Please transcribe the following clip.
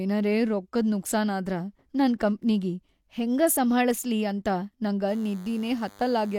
ಏನರೇ ರೊಕ್ಕದ್‌ ನುಕ್ಸಾನಾದ್ರ ನನ್‌ ಕಂಪ್ನಿಗಿ ಹೆಂಗ ಸಂಭಾಳಸ್ಲಿ ಅಂತ ನಂಗ ನಿದ್ದಿನೇ ಹತ್ತಲ್ಲಾಗ್ಯಾದ.